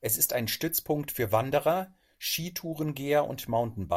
Es ist ein Stützpunkt für Wanderer, Skitourengeher und Mountainbiker.